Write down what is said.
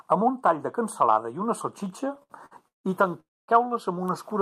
amb un tall de cansalada i una salsitxa i tanqueu-les amb un